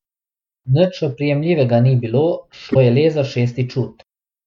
Nič oprijemljivega ni bilo, šlo je le za šesti čut.